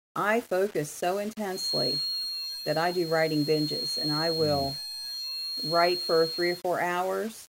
I focus so intensely that I do writing binges and I mm. will mm. write for three or four hours,